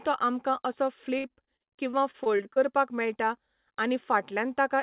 तो आमकां असो फ्लिप किंवा फोल्ड करपाक मेळटां आनी फाटल्यान ताका